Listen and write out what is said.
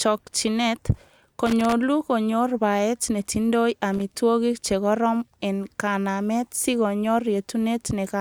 chokchinet, konyolu konyor baet netindoi amitwogik che koroon en kanameet sikonyor yetunet